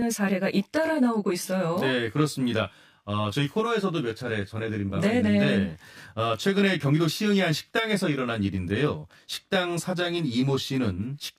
사례가 잇따라 나오고 있어요. 네, 그렇습니다. 어, 저희 코너에서도 몇 차례 전해드린 바가 네네. 있는데 어, 최근에 경기도 시흥의 한 식당에서 일어난 일인데요. 식당 사장인 이모 씨는